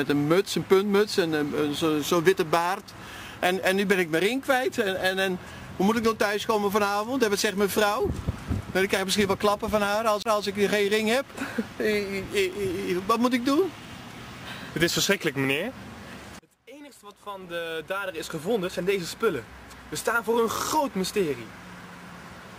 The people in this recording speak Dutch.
een muts, een puntmuts en zo'n zo witte baard. En, en nu ben ik mijn ring kwijt. En, en, en hoe moet ik dan thuis komen vanavond? En wat zegt mijn vrouw? ik krijg misschien wel klappen van haar als ik geen ring heb. wat moet ik doen? Het is verschrikkelijk meneer. Het enigste wat van de dader is gevonden zijn deze spullen. We staan voor een groot mysterie.